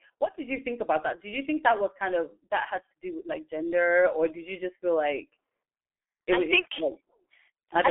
what did you think about that? Did you think that was kind of, that had to do with like gender or did you just feel like it I was. Think, it I don't